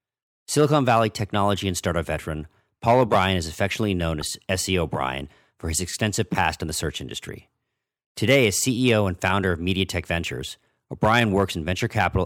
Silicon Valley technology and startup veteran, Paul O'Brien is affectionately known as S.E. O'Brien for his extensive past in the search industry. Today, as CEO and founder of Mediatech Ventures, O'Brien works in venture capital